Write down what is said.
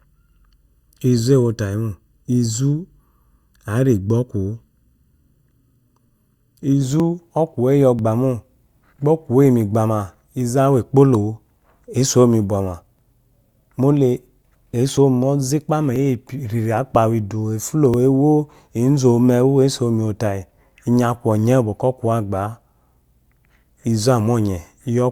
Izu ewotayi mo izu amigbo okuwu iza ɔkuwu eyiogbemo ɔkuwu eyimigibe ma izu awo ekpolowu esowombama mole esowo mu ze kpama eyepiia akpawudu efulowu ewo ezowu eso miwotayi ini aku ɔnye wu ɔkuwu agbaa izu amu ŋnye yi